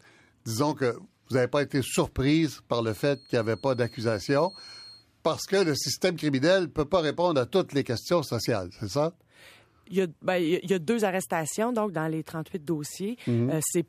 disons que vous n'avez pas été surprise par le fait qu'il n'y avait pas d'accusation parce que le système criminel ne peut pas répondre à toutes les questions sociales, c'est ça? Il y, a, ben, deux arrestations, donc, dans les 38 dossiers. Mhm. Euh, c'est